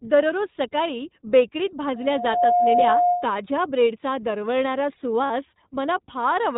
दररोज सकाळी बेकरीत भाजल्या जात असलेल्या ताज्या ब्रेडचा दरवळणारा सुवास मला फार